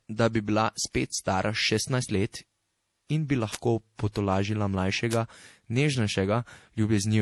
da bi bila spet stara šestnajst let in bi lahko potolažila mlajšega, nežnejšega, ljubeznivejšega